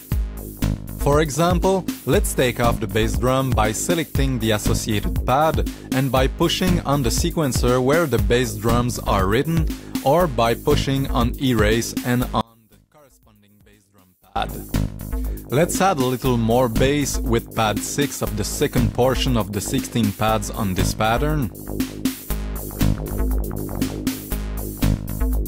For example, let's take off the bass drum by selecting the associated pad and by pushing on the sequencer where the bass drums are written, or by pushing on Erase and on the corresponding bass drum pad. Let's add a little more bass with pad 6 of the second portion of the 16 pads on this pattern.